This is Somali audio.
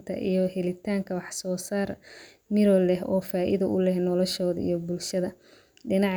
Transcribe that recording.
iyo halitanka wax so saar miro leeh oo faidho u leeh nolashodha iyo bulshada. Dinaac